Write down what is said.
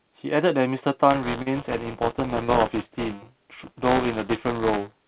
he added that Mister Tan remains an important member of his team should though in a different role